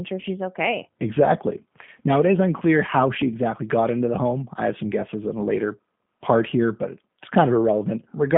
sure she's okay. Exactly. Now, it is unclear how she exactly got into the home. I have some guesses on a later part here, but it's kind of irrelevant.